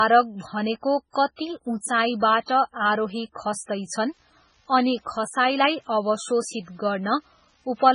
कारक भनेको कति उच्चाइबाट आरोही खस्दैछन् अनि खसाइलाई अवशोषित गर्न